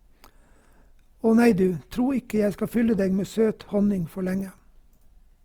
- Åh nei du , tro ikke jeg skal fylle deg med søt honning for lenge.